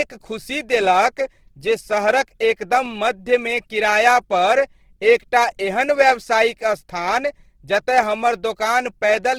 ख़ुशी देलक जे शहरक एकदम मध्यमे किराया पर एक टा एहन व्यावसायिक स्थान जतय हमर दोकान पैदल